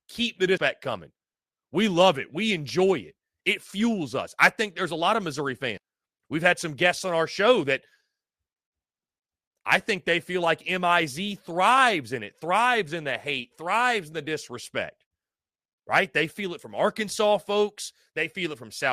keep the disrespect coming. We love it. We enjoy it. It fuels us. I think there's a lot of Missouri fans. We've had some guests on our show that I think they feel like MIZ thrives in it, thrives in the hate, thrives in the disrespect, right? They feel it from Arkansas folks. They feel it from South